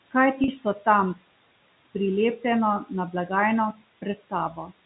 Kaj je tisto tam, prilepljeno na blagajno, pred tabo?